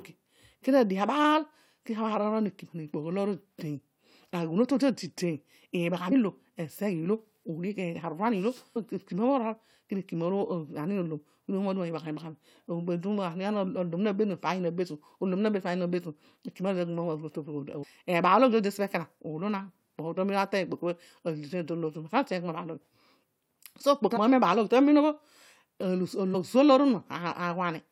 kedio adio abaal, eghunotu odi deiy ani nolom kedio ōoma aduaa iibaghami iibaghami, ōlōm na betunu pa ani na betunu, ōlōm na betunu, pani na betunu ebaal ologhi lodi tesiōpōbhō ekana ōolo na olo ana ta ateiy okpoki bha alideiy ilo taloor onuma, ka ana uteiy eko mo kpoki? So okpoki moiy mebaalologhi tamem ōlo ōzu alōor onuma aghua ni.